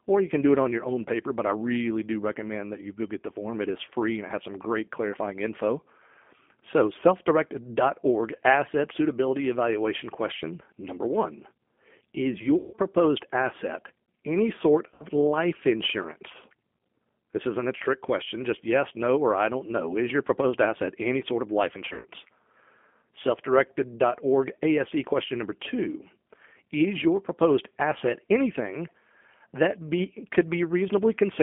or you can do it on your own paper, but I really do recommend that you go get the form. It is free and it has some great clarifying info. So, selfdirected.org asset suitability evaluation question number one Is your proposed asset any sort of life insurance? This isn't a trick question, just yes, no, or I don't know. Is your proposed asset any sort of life insurance? Selfdirected.org ASE question number two Is your proposed asset anything? that be, could be reasonably considered